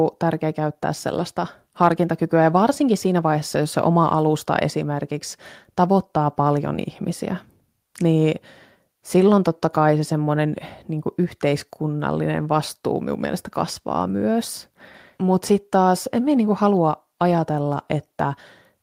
tärkeää käyttää sellaista harkintakykyä, ja varsinkin siinä vaiheessa, jos se oma alusta esimerkiksi tavoittaa paljon ihmisiä, niin silloin totta kai se semmoinen niin yhteiskunnallinen vastuu minun mielestä kasvaa myös. Mutta sitten taas emme niin kuin halua ajatella, että